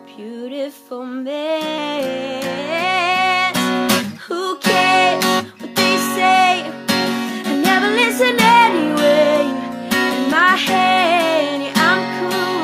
a beautiful man.